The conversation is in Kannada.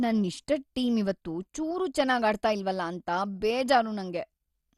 ನನ್ನಿಷ್ಟದ್ ಟೀಮ್ ಇವತ್ತು ಚೂರೂ ಚೆನಾಗಾಡ್ತಾ ಇಲ್ವಲ್ಲ ಅಂತ ಬೇಜಾರು ನಂಗೆ.